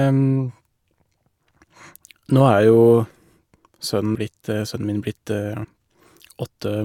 Nå er jo sønnen blitt sønnen min blitt åtte